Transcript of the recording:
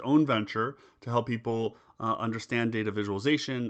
own venture to help people uh, understand data visualization,